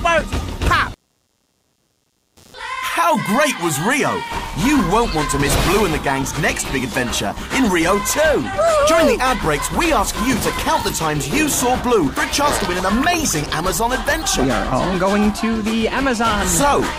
backwards? How great was Rio? You won't want to miss Blue and the Gang's next big adventure in Rio 2. During the ad breaks, we ask you to count the times you saw Blue for a chance to win an amazing Amazon adventure. We are all going to the Amazon. So,